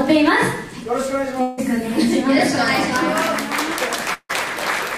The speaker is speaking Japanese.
っていますよろしくお願いしまろしくお願いします